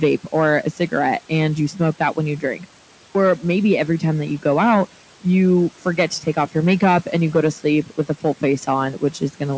vape or a cigarette and you smoke that when you drink or maybe every time that you go out, you forget to take off your makeup and you go to sleep with a full face on, which is going to